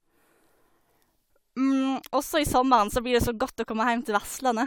Også i sommeren så blir det så godt å komme heim til Vestlandet.